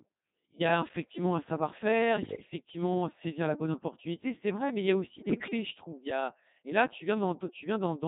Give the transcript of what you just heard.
il y a effectivement un savoir-faire, il y a effectivement saisir la bonne opportunité, c'est vrai, mais il y a aussi des clés, je trouve. y Et là, tu viens tu viens d'en,